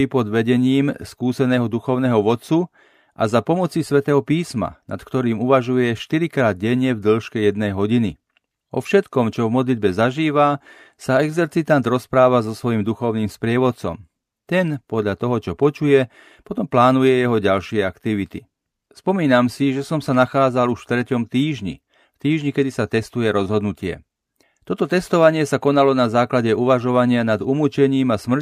pod vedením skúseného duchovného vodcu a za pomoci svätého písma, nad ktorým uvažuje 4 krát denne v dĺžke jednej hodiny. O všetkom, čo v modlitbe zažíva, sa exercitant rozpráva so svojim duchovným sprievodcom. Ten, podľa toho, čo počuje, potom plánuje jeho ďalšie aktivity. Spomínam si, že som sa nachádzal už v treťom týždni, v týždni, kedy sa testuje rozhodnutie. Toto testovanie sa konalo na základe uvažovania nad umúčením a smrťou